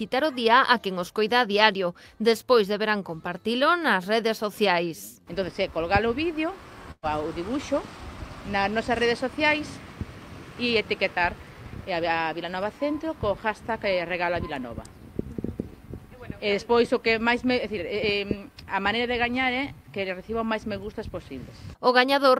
o día a quen os coida a diario. Despois deberán compartilo nas redes sociais. Entón, se eh, colgar o vídeo ou o dibuixo nas nosas redes sociais e etiquetar eh, a Vilanova Centro co hashtag eh, regala Vilanova. E despois o que máis me... É dicir, é, a maneira de gañar é eh, que reciban máis me gustas posibles. O gañador